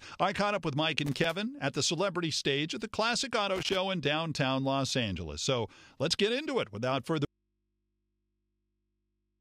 I caught up with Mike and Kevin at the celebrity stage at the Classic Auto Show in downtown Los Angeles. So let's get into it. Without further